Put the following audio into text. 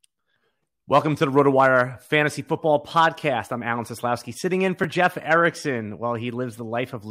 Welcome to the RotoWire Fantasy Football Podcast. I'm Alan Seslowsky, sitting in for Jeff Erickson while he lives the life of